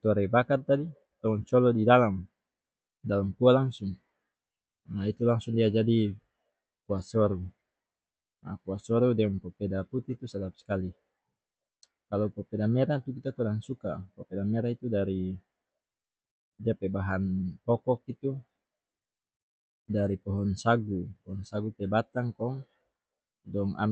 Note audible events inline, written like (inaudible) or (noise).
tore bakar tadi tong colo didalam dalam kuah langsung ha itu lansung dia jadi kuah soru ah kua soru deng popeda putih tu sadap skali (noise) kalu popeda merah itu kita kurang suka popeda merah itu dari dia pe bahan pokok itu dari pohon sagu pohon sagu pe batang kong dong ambe